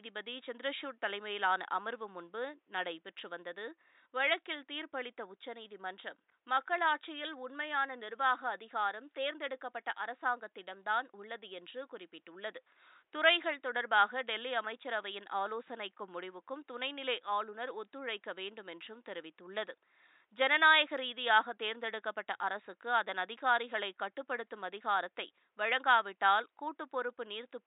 நீதிபதி சந்திரசூட் தலைமையிலான அமர்வு முன்பு நடைபெற்று வந்தது வழக்கில் தீர்ப்பளித்த உச்சநீதிமன்றம் மக்களாட்சியில் உண்மையான நிர்வாக அதிகாரம் தேர்ந்தெடுக்கப்பட்ட அரசாங்கத்திடம்தான் உள்ளது என்று குறிப்பிட்டுள்ளது துறைகள் தொடர்பாக டெல்லி அமைச்சரவையின் ஆலோசனைக்கும் முடிவுக்கும் துணைநிலை ஆளுநர் ஒத்துழைக்க வேண்டும் என்றும் தெரிவித்துள்ளது ஜனநாயக ரீதியாக தேர்ந்தெடுக்கப்பட்ட அரசுக்கு அதன் அதிகாரிகளை கட்டுப்படுத்தும் அதிகாரத்தை வழங்காவிட்டால் கூட்டு பொறுப்பு நீர்த்து